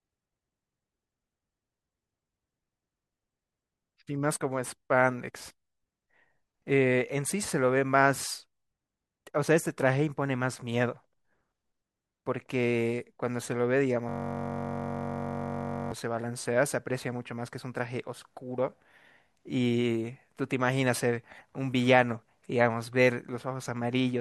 y más como Spandex. eh, en sí se lo ve más, o sea, este traje impone más miedo, porque cuando se lo ve, digamos, se balancea, se aprecia mucho más que es un traje oscuro y tú te imaginas ser un villano, digamos, ver los ojos amarillos